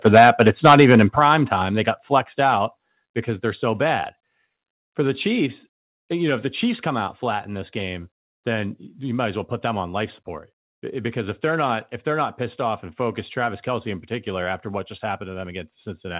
for that, but it's not even in prime time. They got flexed out because they're so bad. For the Chiefs, you know, if the Chiefs come out flat in this game, then you might as well put them on life support because if they're not if they're not pissed off and focused, Travis Kelce in particular, after what just happened to them against Cincinnati